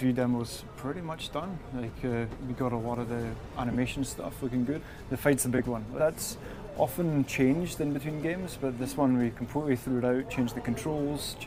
demo's pretty much done. Like uh, we got a lot of the animation stuff looking good. The fight's the big one. That's often changed in between games, but this one we completely threw it out, changed the controls,